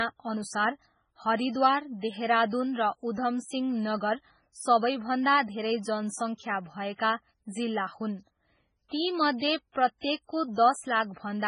जनगणनाअनुसार, हरिद्वार, देहरादुन, र उधम सिंह नगर सबैभन्दा धेरै जनसङ्ख्या भएका जिल्ला हुन्, तीमध्ये प्रत्येकको दस लाखभन्दा